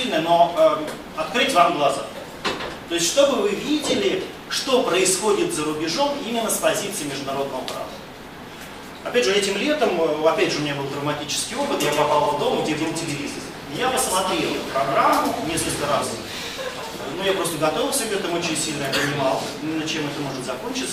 но э, открыть вам глаза. То есть, чтобы вы видели, что происходит за рубежом именно с позиции международного права. Опять же, этим летом, э, опять же, у меня был травматический опыт, я попал в дом, где был телевизор. И я посмотрел программу несколько раз ну, я просто готовился к этому очень сильно, я понимал, на чем это может закончиться